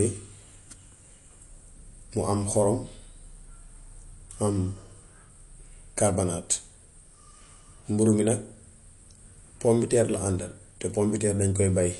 mu am xorom am karbonaat. Mburu bi nag pombiteer la hàndal, te pombiteer dañ koy bay